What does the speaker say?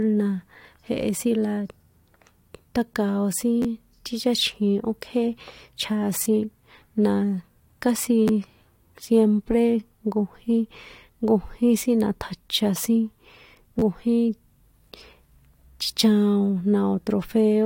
na jehe sin la ṭáka̱o sin ti cháchjin ókjé chjasin na kasi, siempre nkojín, nkojín sin na ṭjacha sin, nkojín, chichaon na trofeo,